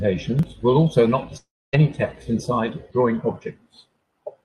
implementations will also not display any text inside drawing objects.